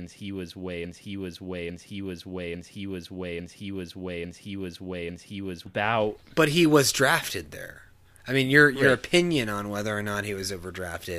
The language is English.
he was way about But he was drafted there. I mean, your your right. opinion on whether or not he was overdrafted.